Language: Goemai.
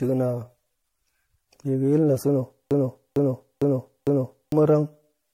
ga̱na bi ga̱yil das sa̱na̱ ma̱ rang